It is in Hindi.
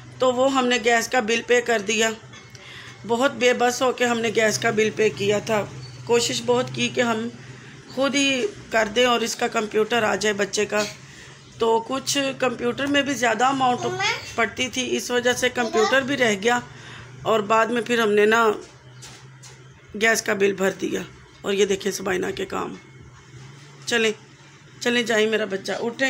तो वो हमने गैस का बिल पे कर दिया बहुत बेबस होकर हमने गैस का बिल पे किया था कोशिश बहुत की कि हम खुद ही कर दें और इसका कंप्यूटर आ जाए बच्चे का तो कुछ कंप्यूटर में भी ज़्यादा अमाउंट पड़ती थी इस वजह से कंप्यूटर भी रह गया और बाद में फिर हमने ना गैस का बिल भर दिया और ये देखें सुबाइना के काम चलें चलें जाए मेरा बच्चा उठें